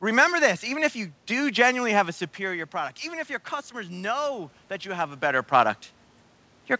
remember this even if you do genuinely have a superior product, even if your customers know that you have a better product, your